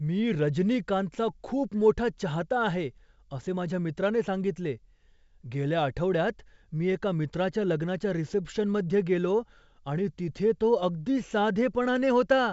मी रजनीकांतचा खूप मोठा चाहता आहे असे माझ्या मित्राने सांगितले. "गेल्या आठवड्यात, मी एका मित्राच्या लग्नाच्या रिसेप्शनमध्ये गेलो आणि तिथे तो अगदी साधेपणाने होता!"